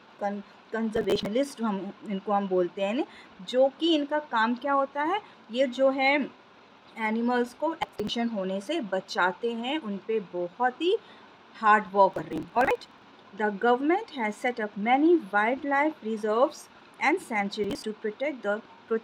कंजर्वेशनलिस्ट हम इनको हम बोलते हैं जो कि इनका काम क्या होता है ये जो है एनिमल्स को एक्सटिंक्शन होने से बचाते हैं उन पर बहुत ही हार्ड वर्क कर रहे हैं all right the government has set up many wild life reserve and sanctuaries to protect the